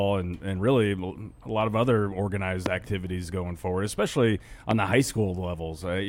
and and really a lot of other organized activities going forward, especially on the high school levels. I, you